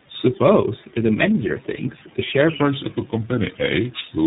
Suppose that a manager thinks the share price of company A will